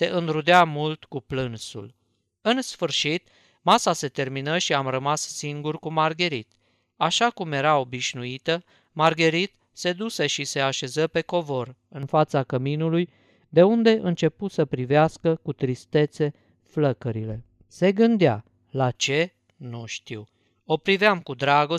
înrudea mult cu plânsul. În sfârșit, masa se termină și am rămas singur cu Margherit. Așa cum era obișnuită, Margherit se duse și se așeză pe covor, în fața căminului, de unde începu să privească cu tristețe flăcările. Se gândea, la ce? Nu știu. O priveam cu dragoste